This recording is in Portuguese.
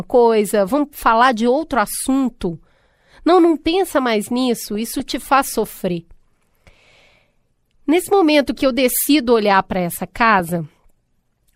coisa, vamos falar de outro assunto. Não, não pensa mais nisso, isso te faz sofrer. Nesse momento que eu decido olhar para essa casa,